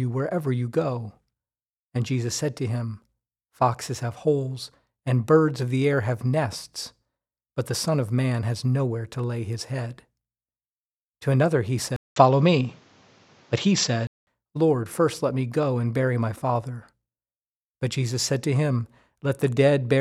wherever you go. And Jesus said to him, Foxes have holes, and birds of the air have nests, but the Son of Man has nowhere to lay his head. To another he said, Follow me. But he said, Lord, first let me go and bury my father. But Jesus said to him, Let the dead